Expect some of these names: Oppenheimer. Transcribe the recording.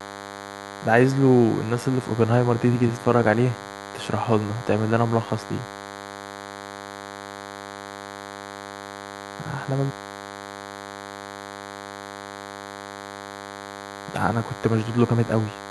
انا عايز له الناس اللي في اوبنهايمر دي تيجي تتفرج عليه تشرحه لنا تعمل لنا ملخص ليه احنا من... انا كنت مشدود له جامد قوي